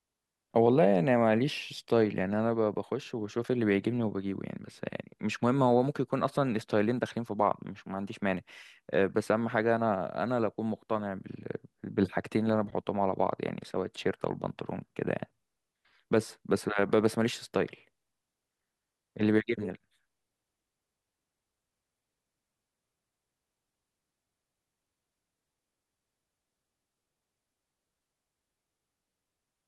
آه، والله انا ماليش ستايل يعني انا ب- بخش وبشوف اللي بيعجبني وبجيبه يعني بس يعني مش مهم هو ممكن يكون اصلا ستايلين داخلين في بعض مش ما عنديش مانع آه، بس اهم حاجه انا انا اللي اكون مقتنع بال- بالحاجتين اللي انا بحطهم على بعض يعني سواء التيشيرت او البنطلون كده يعني بس بس ب- بس ماليش ستايل اللي بيعجبني